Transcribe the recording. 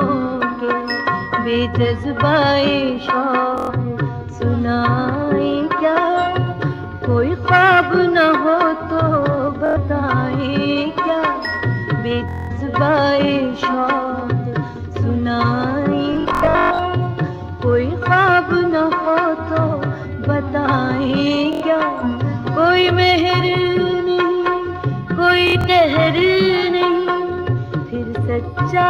के बेजज्बाए शौक सुनाए क्या कोई ख्वाब न हो तो बताए क्या बेजज्बाए शौक